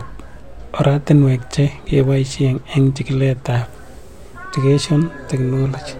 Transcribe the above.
oratinwek che kepoishe eng' chikilet ab EdTech